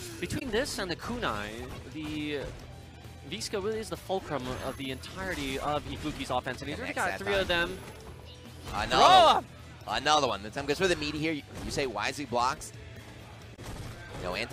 Between this and the kunai, the Visco really is the fulcrum of the entirety of Ibuki's offense, and he's already got three time. of them. Another, one. another one. The time goes for the meaty here. You, you say wisely blocks. No